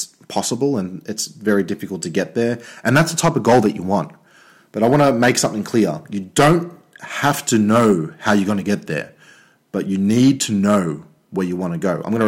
possible and it's very difficult to get there. And that's the type of goal that you want. But I want to make something clear. You don't have to know how you're going to get there, but you need to know where you want to go. I'm going to